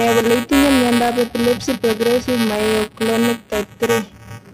ne kole itinye miondap Epilepsy progressive myoclonic type 3?